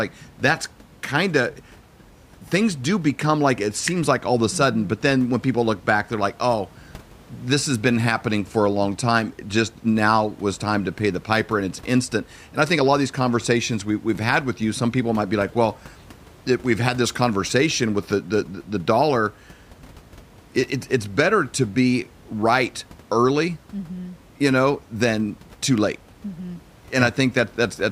like that's kind of things do become like it seems like all of a sudden, mm-hmm. but then when people look back, they're like, oh, this has been happening for a long time. Just now was time to pay the piper, and it's instant. And I think a lot of these conversations we, have had with you, some people might be like, well, that we've had this conversation with the the, the dollar. It, it's better to be right early, mm-hmm. you know, than too late. Mm-hmm. And I think that that's that's